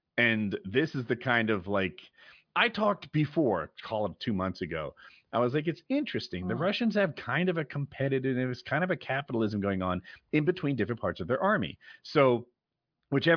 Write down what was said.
And this is the kind of like I talked before, call it two months ago. I was like, it's interesting. The hmm. Russians have kind of a competitive, it's kind of a capitalism going on in between different parts of their army. So whichever